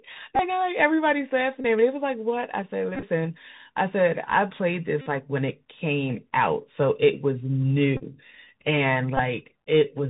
Like, I know like everybody's laughing at me. It was like, what? I said, listen, I said, I played this like when it came out. So it was new and like it was